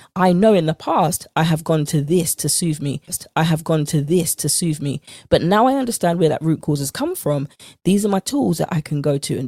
i know in the past i have gone to this to soothe me but now i understand where that root cause has come from these are my tools that i can go to and